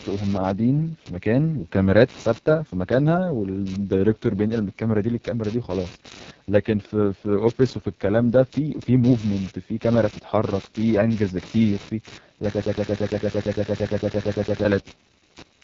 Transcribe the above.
انتوا هم قاعدين في مكان وكاميرات ثابته في مكانها والدايركتور بينقل من الكاميرا دي للكاميرا دي وخلاص لكن في في اوفيس وفي الكلام ده في في موفمنت في كاميرا بتتحرك في انجلز كتير في لكن تلاتة